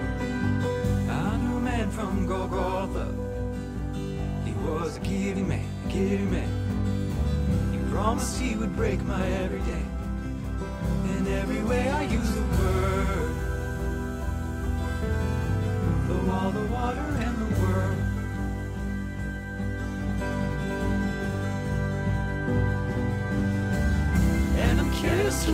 I knew a man from Golgotha. He was a giving man, a giving man. He promised he would break my everyday in every way I used those